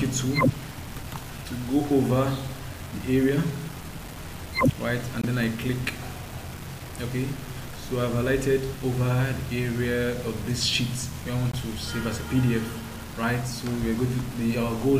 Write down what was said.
tool to go over the area right and then I click okay so I've highlighted over the area of this sheet we want to save as a PDF right so we're going to the, our goal